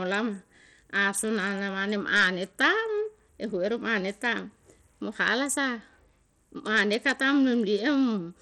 molama, asuna ana mane um ane tam ehu eru mane tam. mo hala sa um ane ka tam wem li em